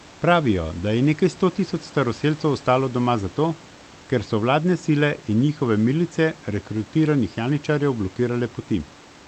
Pravijo, da je nekaj sto tisoč staroselcev ostalo doma zato, ker so vladne sile in njihove milice rekrutiranih janičarjev blokirale poti.